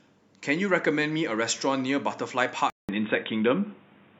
can you recommend me a restaurant near Butterfly Park and Insect Kingdom